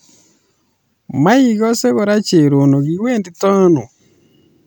Maikose kora cherono kiwetito ano?